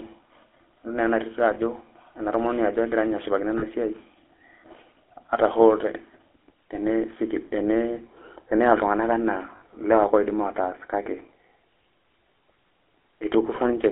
idol naa enatito ajo enatomononi ajo kegira nye ashipakino enasiai, ata hoo teneya iltung'anak enaa ilewa ake oidim ataas, kake itukurrua